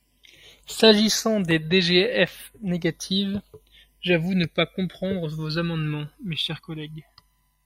S’agissant des DGF négatives, j’avoue ne pas comprendre vos amendements, mes chers collègues.